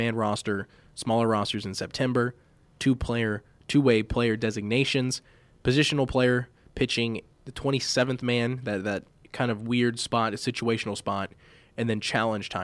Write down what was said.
man roster, smaller rosters in September, two player, two way player designations, positional player, pitching, the 27th man, that, that kind of weird spot, a situational spot, and then challenge time